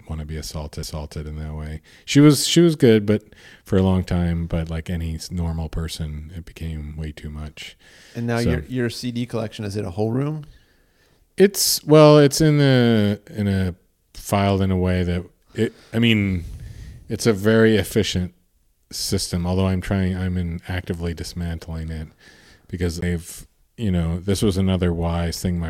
want to be assaulted in that way she was she was good but for a long time but like any normal person it became way too much and now so, your your cd collection is it a whole room it's well it's in a in a filed in a way that it i mean it's a very efficient system although i'm trying i'm in actively dismantling it because i've you know, this was another wise thing my